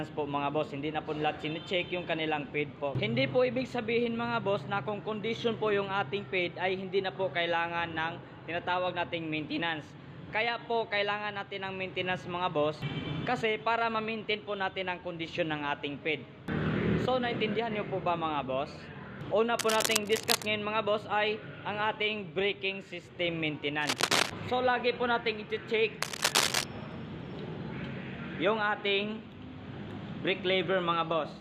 po mga boss. Hindi na po nila chinecheck yung kanilang feed po. Hindi po ibig sabihin mga boss na kung condition po yung ating feed ay hindi na po kailangan ng tinatawag nating maintenance. Kaya po kailangan natin ng maintenance mga boss kasi para ma-maintain po natin ang kondisyon ng ating feed. So naintindihan niyo po ba mga boss? Una po nating discuss ngayon mga boss ay ang ating braking system maintenance. So lagi po nating i-check yung ating brake lever mga boss